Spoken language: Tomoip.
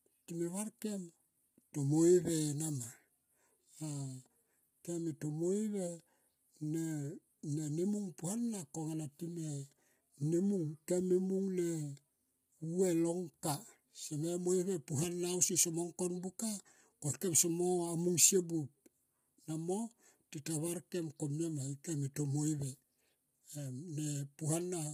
time me var kem, kem e tomoi ve ne mung puana konga na time mung puana konga na time mung ne vue lo ngka ko ikem soa mung sie buop tita var kem komia ma ikem e tomoive em ne puana